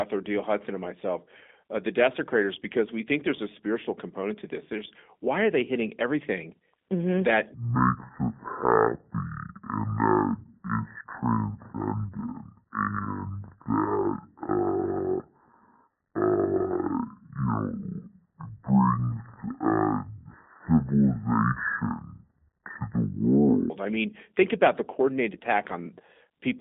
Deal Hudson and myself, uh, the desecrators, because we think there's a spiritual component to this. There's why are they hitting everything mm-hmm. that makes us happy and that is transcendent and that uh, uh, you know brings uh, civilization to the world? I mean, think about the coordinated attack on people